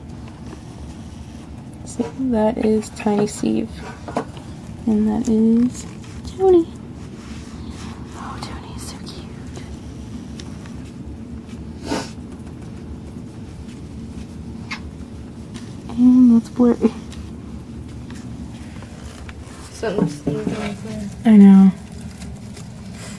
So that is Tiny Steve. And that is Tony. Oh, Tony is so cute. And that's blurry. Something's I know.